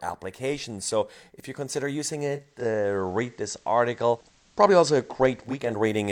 application. So if you consider using it, uh, read this article. Probably also a great weekend reading